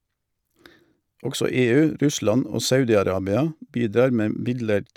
Også EU, Russland og Saudi-Arabia bidrar med midler